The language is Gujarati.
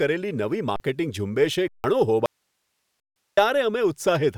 કરેલી નવી માર્કેટિંગ ઝુંબેશએ ઘણો હોબાળો ત્યારે અમે ઉત્સાહિત